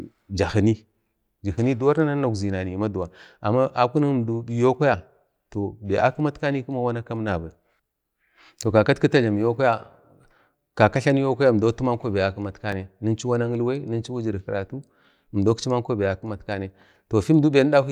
jakini duwar na naukzinanai maduwa, amma akunik əmdo biyo kwaya to be fiakimatka gima ilwai nabai, to ka katu ta jlami yo kwaya kaka sham yo kwaya imdot man ko ba akmatkani ninchu wanak ilwai, ninchu wujir karatu achinanko fi akimatkanai to findau be ni daku